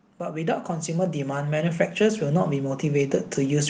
but without consumer demand manufacturers will not be motivated to use